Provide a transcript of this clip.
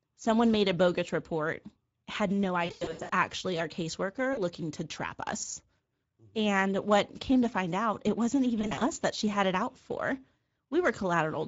Someone made a bogus report, had no idea it was actually our caseworker looking to trap us. And what came to find out, it wasn't even us that she had it out for we were collateral